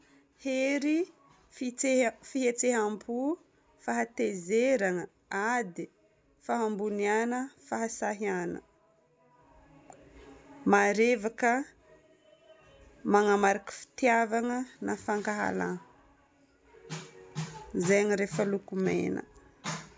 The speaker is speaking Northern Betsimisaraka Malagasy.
fitseha- fihetseham-po, fahatezerana, ady, fahamboniagna, fahasahiagna. Marevaka, magnamarika fitiavagna na fankahalagna. Zegny rehefa loko megna.